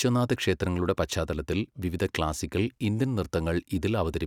വിശ്വനാഥ ക്ഷേത്രങ്ങളുടെ പശ്ചാത്തലത്തിൽ വിവിധ ക്ലാസിക്കൽ ഇന്ത്യൻ നൃത്തങ്ങൾ ഇതിൽ